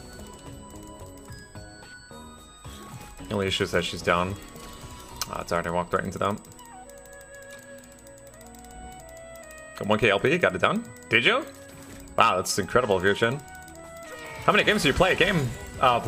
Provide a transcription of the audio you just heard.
The only issue is that she's down. Ah, uh, darn, I walked right into that. Got 1k LP, got it done. Did you? Wow, that's incredible, Virgin. How many games do you play a game? Uh,